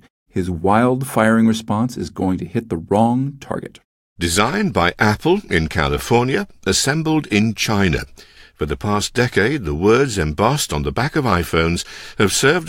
his wild firing response is going to hit the wrong target. Designed by Apple in California, assembled in China. For the past decade, the words embossed on the back of iPhones have served